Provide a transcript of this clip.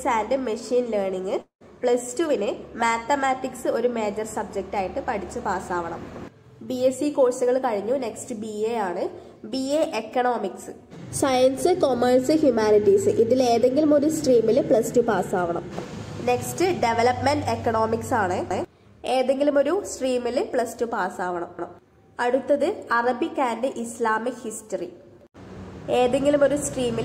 and machine learning plus ടുവിന് mathematics ഒരു major subject ആയിട്ട് പഠിച്ച് പാസ്സാവണം ബി എസ് സി കോഴ്സുകൾ കഴിഞ്ഞു നെക്സ്റ്റ് ബി എ ആണ് B A economics science commerce humanities ഇതിൽ ഏതെങ്കിലും ഒരു സ്ട്രീമിൽ പ്ലസ് ടു പാസ്സാവണം നെക്സ്റ്റ് ഡെവലപ്മെൻറ്റ് എക്കണോമിക്സ് ആണ് ഏതെങ്കിലും ഒരു സ്ട്രീമിൽ പ്ലസ് ടു പാസ്സാവണം അടുത്തത് അറബിക് ആൻഡ് ഇസ്ലാമിക് ഹിസ്റ്ററി ഏതെങ്കിലും ഒരു സ്ട്രീമിൽ